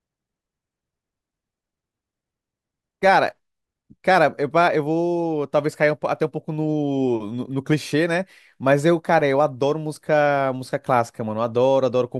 cara. Cara, eu, pa- eu vou talvez cair um po- até um pouco no, no, no clichê, né? Mas eu, cara, eu adoro música, música clássica, mano. Eu adoro, adoro